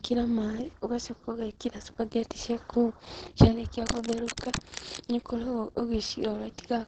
ũgĩkĩra maĩ, ũgacoka ũgekĩra spaghetti ciaku, ciarĩkia gũtherũka, nĩũkoragũo ũgĩcioya itigakorũo,